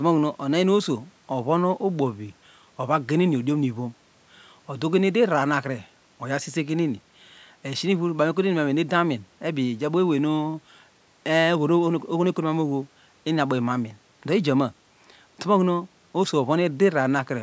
utomokuno ononyameweyoso ovon ubo viovoggeneni odiomivom odogin udi rararnakra oyasisikineni eshinu ivur baw mekolu enimamu enuedamin ebiejaboko wenu ehh oho nekorumam oho eniabom ivomamin do ijama utomo kuna oso ovonu iderararnekre